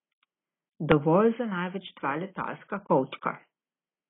Dovolj za največ dva letalska kovčka.